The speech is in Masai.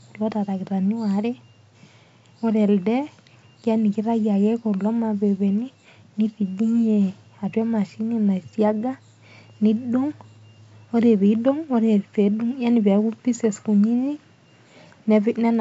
kulo tarakitani waare, ore elde, yani kitayu ake kuldo mapeepeni, nitijing'ie atua emashini nai siaga, nidong', ore pidong' yani ore peku pieces kunyinyik, yani